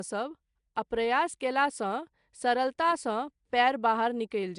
धँसब आ प्रयास कयलासँ सरलतासँ पैर बाहर निकलि